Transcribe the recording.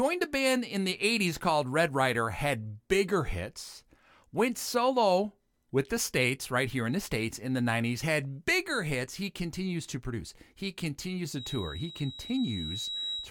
joined a band in the 80s called Red Rider, had bigger hits, went solo with the States, right here in the States in the 90s, had bigger hits. He continues to produce, he continues to tour, he continues to